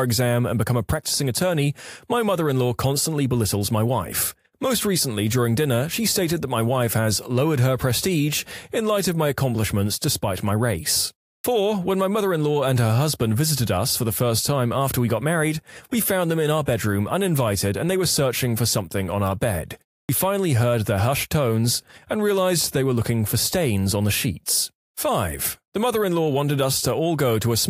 exam, and become a practicing attorney, my mother in law constantly belittles my wife. Most recently, during dinner, she stated that my wife has lowered her prestige in light of my accomplishments despite my race. 4. When my mother in law and her husband visited us for the first time after we got married, we found them in our bedroom uninvited and they were searching for something on our bed. We finally heard their hushed tones and realized they were looking for stains on the sheets. 5. The mother in law wanted us to all go to a